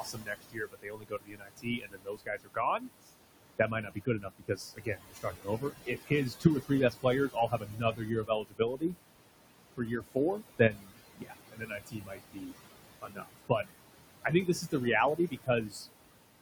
awesome next year, but they only go to the NIT, and then those guys are gone, that might not be good enough because again, you're starting over. If his two or three best players all have another year of eligibility for year four, then yeah, an NIT might be enough. But I think this is the reality because